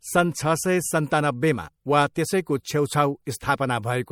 सन् छ सय, सन्तानब्बेमा वा त्यसैको छेउछाऊ स्थापना भएको